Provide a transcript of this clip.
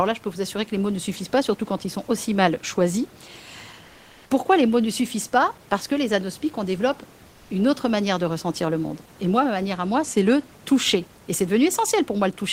là je peux vous assurer que les mots ne suffisent pas surtout quand ils sont aussi mal choisis. Pourquoi les mots ne suffisent pas Parce que les anospiques, on développe une autre manière de ressentir le monde. Et moi, ma manière à moi, c'est le toucher. Et c'est devenu essentiel pour moi le toucher.